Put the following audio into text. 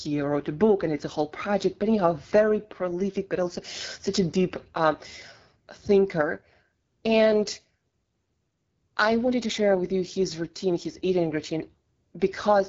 he wrote a book and it's a whole project, but anyhow, very prolific, but also such a deep um, thinker. And I wanted to share with you his routine, his eating routine, because